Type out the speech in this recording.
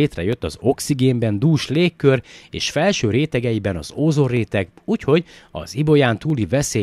létrejött az oxigénben dús légkör és felső rétegeiben az ózorréteg, úgyhogy az ibolyán túli veszély